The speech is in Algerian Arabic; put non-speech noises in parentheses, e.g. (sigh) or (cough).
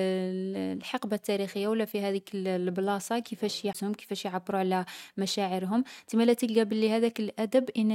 (hesitation) الـ الحقبة التاريخية ولا في هاذيك الـ البلاصة كيفاش أنفسهم، كيفاش يعبرو على مشاعرهم، تسمالا تلقى بلي هاذاك الأدب ينـ